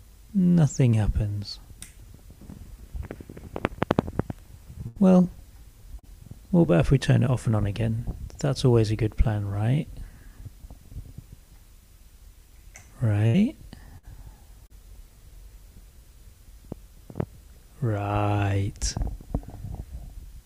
Nothing happens. Well, what about if we turn it off and on again? That's always a good plan, right? Right? Right.